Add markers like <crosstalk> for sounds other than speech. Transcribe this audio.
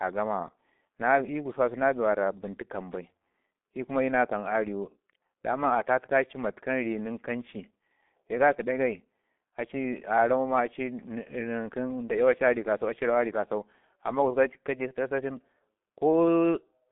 a gamawa. I gusgu yaye na bee mi wara bəntu kaam bai i kuma ina kəm a riwu. Da man tatəka ci matkam ri nin kaam ci, sai ka ki dagai a ci a ramau ma ci <unintelligible> nən kə a ci matkam ri kasau amman gusku kacu ka tasa ci nin ko